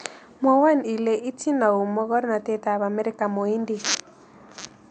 Mwawon ile iiytin au mogornotetap amerika mohindik